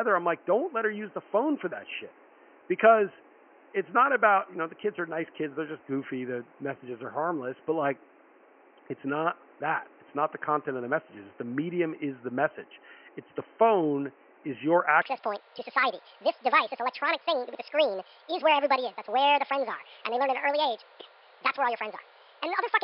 heather i'm like don't let her use the phone for that shit because it's not about you know the kids are nice kids they're just goofy the messages are harmless but like it's not that it's not the content of the messages the medium is the message it's the phone is your access point to society. This device, this electronic thing with the screen, is where everybody is. That's where the friends are. And they learn at an early age that's where all your friends are. And other fucking